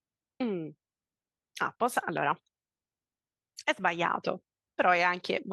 Mm. Ah, posa- allora, è sbagliato, però è anche,